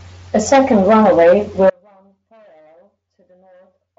A second runway will